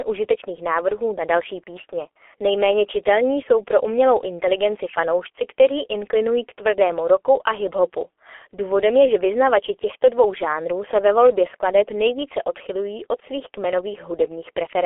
užitečných návrhů na další písně. Nejméně čitelní jsou pro umělou inteligenci fanoušci, kteří inklinují k tvrdému roku a hiphopu. Důvodem je, že vyznavači těchto dvou žánrů se ve volbě skladeb nejvíce odchylují od svých kmenových hudebních